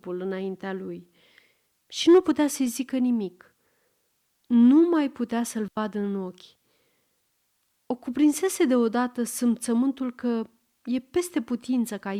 înaintea lui și nu putea să-i zică nimic – nu mai putea să-l vadă în ochi. O cuprinsese deodată sâmțământul că e peste putință ca